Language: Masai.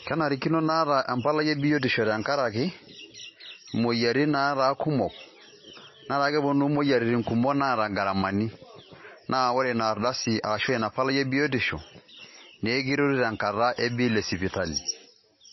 kenarikino naata empalai ebiotisho tenkaraki moyiaritin nataa kumok .netaa keponu moyiaritin kumok naata ngaramani naa ore ina ardasi ashua ina palai ebiotisho nee ekiretu tenkata e bill esipitali